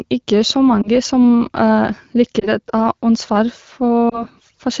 ikke så mange som liker at ta ansvar for f